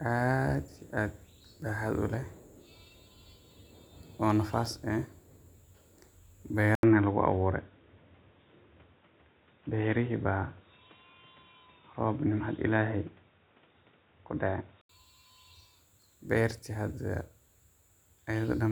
aad iyo aad hawo uleh oo nafaas eh, beerana lagu abuure, beerihi baa roob nimcad ilaheey kudace, beerti hada ayada dan